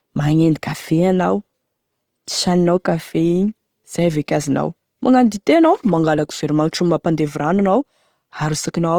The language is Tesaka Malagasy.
magnendy kafe anao, disagninao e kafe igny zay veky azonao, manao dite anao mangalaky veromagnitry, mampandevy rano anao arosarikanao